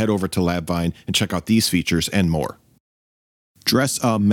head over to LabVine and check out these features and more. Dress A